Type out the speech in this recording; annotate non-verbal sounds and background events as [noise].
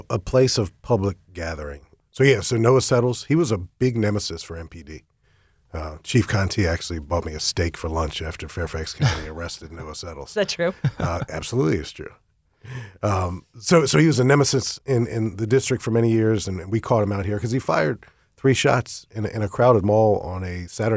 a place of public gathering. So, yeah, so Noah Settles, he was a big nemesis for MPD. Uh, Chief Contee actually bought me a steak for lunch after Fairfax County [laughs] arrested Noah Settles. Is that true? Uh, absolutely, it's true. Um, so, so he was a nemesis in, in the district for many years, and we caught him out here because he fired – three shots in, in a crowded mall on a Saturday